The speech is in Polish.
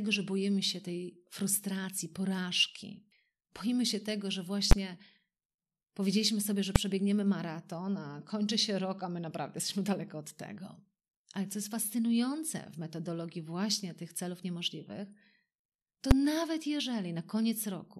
że boimy się tej frustracji, porażki. Boimy się tego, że właśnie Powiedzieliśmy sobie, że przebiegniemy maraton, a kończy się rok, a my naprawdę jesteśmy daleko od tego. Ale co jest fascynujące w metodologii właśnie tych celów niemożliwych, to nawet jeżeli na koniec roku